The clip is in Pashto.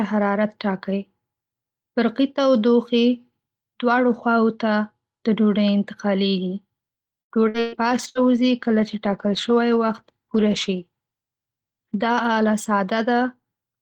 حرارت ټاکئ. برقي تودوخی دواړو خواوو ته د ډودۍ انتقالېږي. ډوډۍ پاس راوځي کله چې ټاکل شوی وخت پوره شي. دا آله ساده ده،